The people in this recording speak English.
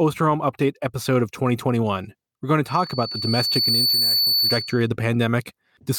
Osterholm Update episode of 2021, we're going to talk about the domestic and international trajectory of the pandemic,